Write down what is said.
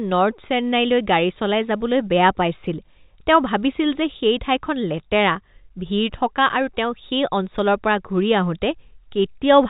North চেন্নাইলৈ গাড়ী চলাই যাবলৈ বেয়া পাইছিল। তেওঁ ভাবিছিল যে সেই ঠাইখন লেতেৰা, ভিৰ থকা আৰু তেওঁ সেই অঞ্চলৰ পৰা ঘূৰি আহোতে কেতিয়াও